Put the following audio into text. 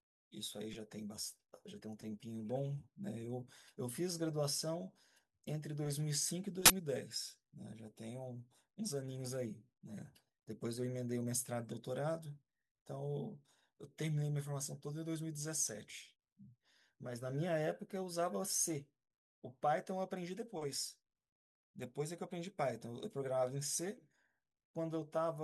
Isso aí já tem bast- já tem um tempinho bom, né? Eu, eu fiz graduação entre 2005 e 2010, né? Já tenho uns aninhos aí, né? Depois eu emendei o mestrado e doutorado, então eu terminei minha formação toda em 2017. Mas na minha época eu usava C. O Python eu aprendi depois. Depois é que eu aprendi Python. Eu programava em C. Quando eu estava